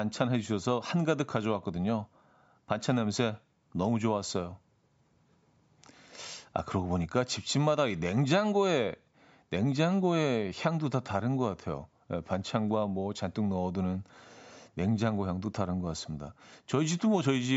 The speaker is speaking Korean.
반찬 해주셔서 한가득 가져왔거든요. 반찬 냄새 너무 좋았어요. 아 그러고 보니까 집집마다 이 냉장고에 냉장고에 향도 다 다른 것 같아요. 예, 반찬과 뭐 잔뜩 넣어두는 냉장고 향도 다른 것 같습니다. 저희 집도 뭐 저희